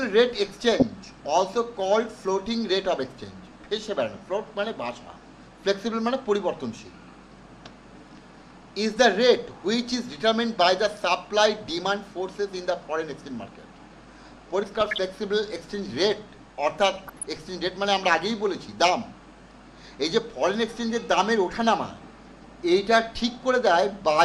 rate exchange also called floating rate of exchange. ফেসে বেড়ানো float মানে ভাষা ফ্লেক্সিবল মানে পরিবর্তনশীল is the rate which is determined by the supply demand forces in the foreign exchange market পরিষ্কার flexible exchange rate অর্থাৎ exchange rate মানে আমরা আগেই বলেছি দাম এই যে ফরেন এক্সচেঞ্জের দামের ওঠানামা এইটা ঠিক করে দেয়